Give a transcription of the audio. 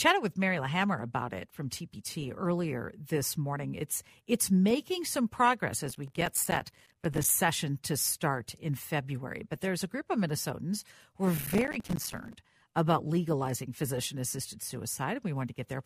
chatted with Mary LaHammer about it from TPT earlier this morning. It's it's making some progress as we get set for the session to start in February. But there's a group of Minnesotans who are very concerned about legalizing physician assisted suicide. And we wanted to get their